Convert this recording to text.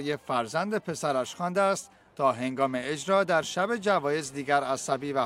فرزند پسرش خوانده است تا هنگام اجرا در شب جوایز دیگر عصبی و